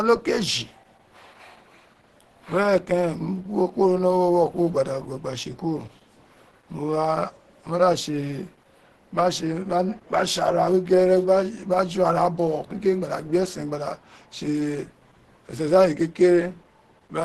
okeji were keren mo kuto ro ni owurọ wurọ gba da gwe gba tse kuro. mo wa o ma da tse, gba tse ara we gene gba ju ara bọghọ, gba da gbe esen gba tse exarsise de tia